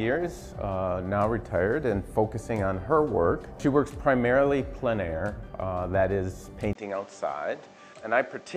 years, uh, now retired and focusing on her work. She works primarily plein air, uh, that is painting outside. And I